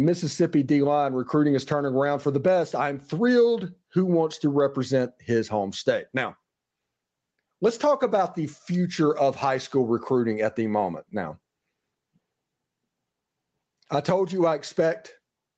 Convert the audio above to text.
Mississippi D line. Recruiting is turning around for the best. I'm thrilled who wants to represent his home state. Now, let's talk about the future of high school recruiting at the moment. Now, I told you I expect